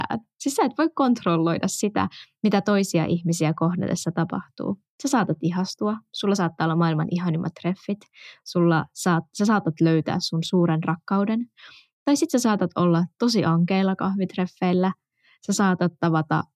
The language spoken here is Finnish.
Siis sä et voi kontrolloida sitä, mitä toisia ihmisiä kohdatessa tapahtuu sä saatat ihastua, sulla saattaa olla maailman ihanimmat treffit, sulla saat, sä saatat löytää sun suuren rakkauden, tai sitten sä saatat olla tosi ankeilla kahvitreffeillä, sä saatat tavata